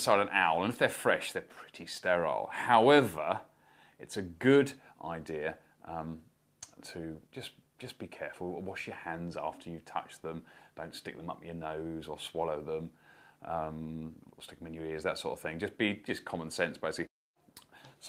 inside an owl, and if they're fresh, they're pretty sterile. However, it's a good idea um, to just just be careful. Wash your hands after you touch them. Don't stick them up your nose or swallow them. Um, or stick them in your ears, that sort of thing. Just be just common sense, basically. So